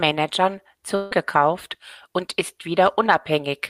Managern zurückgekauft und ist wieder unabhängig.